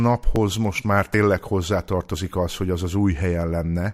naphoz most már tényleg hozzátartozik az, hogy az az új helyen lenne,